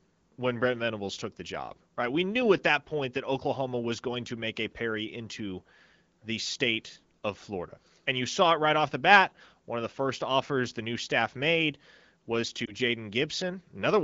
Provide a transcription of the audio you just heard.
when Brent Venables took the job, right? We knew at that point that Oklahoma was going to make a parry into the state of Florida. And you saw it right off the bat. One of the first offers the new staff made was to Jayden Gibson. Another